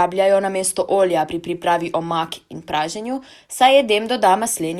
uporabljajo namesto olja pri pripravi omak in praženju, saj jedem doda masleni